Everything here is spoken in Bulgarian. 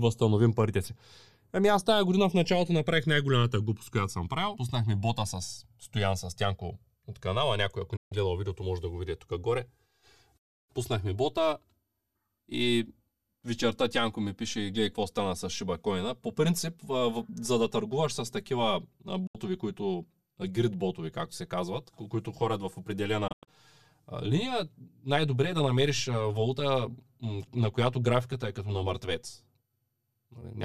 възстановим парите си. Ами аз тая година в началото направих най-голямата глупост, която съм правил. Пуснахме бота с Стоян с Тянко от канала. Някой, ако гледал видеото, може да го види тук горе. Пуснахме бота и вечерта Тянко ми пише и гледай какво стана с Шибакоина. По принцип, за да търгуваш с такива ботови, които грид ботови, както се казват, които хорят в определена линия, най-добре е да намериш валута, на която графиката е като на мъртвец. Нали,